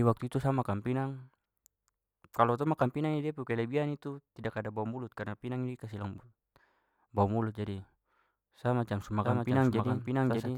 waktu itu sa makan pinang, kalau tong makan pinang itu dia pu kelebihan itu tidak ada bau mulut karena pinang ni kasih hilang bau mulut. Jadi sa macam su makan pinang jadi sa rasa